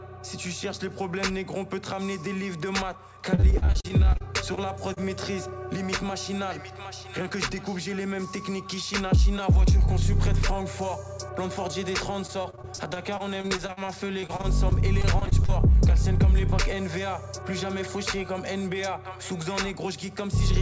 Si tu cherches les problèmes, négro, on peut te ramener des livres de maths. Cali aginal, sur la prod maîtrise, limite machinale. Rien que je découpe, j'ai les mêmes techniques qu'Ishina. China, voiture conçue près de Francfort. Blonde Ford, j'ai des 30 sorts. À Dakar, on aime les armes à feu, les grandes sommes et les range sports. Calcène comme l'époque NVA. Plus jamais fauché comme NBA. Souks en gros, je comme si je